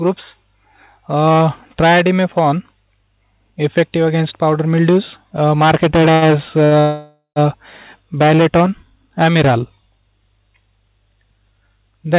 groups uh, triadimefon effective against powder mildews uh, marketed as uh, amiral